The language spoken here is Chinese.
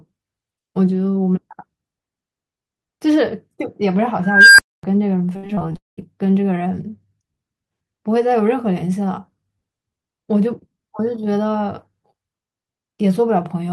我觉得我们就是就也不是好跟这个人分手了，就跟这个人不会再有任何联系了。我就我就觉得也做不了朋友